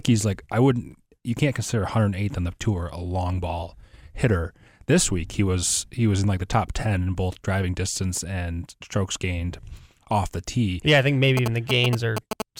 he's like I wouldn't. You can't consider 108th on the tour a long ball hitter. This week he was he was in like the top 10 in both driving distance and strokes gained off the tee. Yeah, I think maybe even the gains are